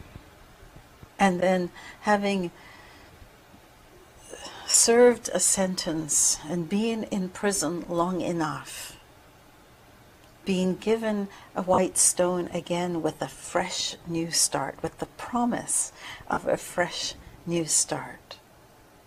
and then having served a sentence and being in prison long enough, being given a white stone again with a fresh new start, with the promise of a fresh new start,